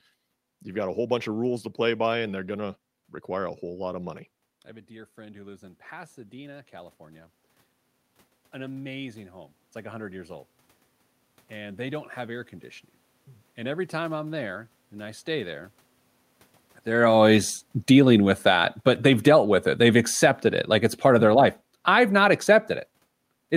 you've got a whole bunch of rules to play by, and they're gonna require a whole lot of money. I have a dear friend who lives in Pasadena, California. An amazing home. It's like 100 years old. And they don't have air conditioning. And every time I'm there and I stay there, they're always dealing with that, but they've dealt with it. They've accepted it like it's part of their life. I've not accepted it. It's not